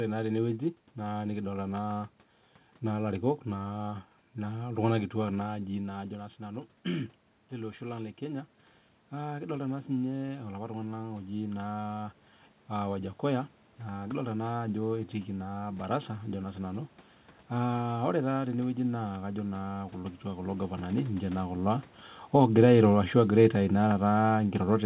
Ore naa tenewueji nikidolita elarikok iltung'ana kituak lele Osho lang lee Kenya kidolita naa olapa tung'ani oji wajakoya kidolita naa Ajo etii Baraza oree naa tene naa kajo kulo kituak kulo gavanani ninje naa kulo ogira airo ashu etau naa nkirorot enye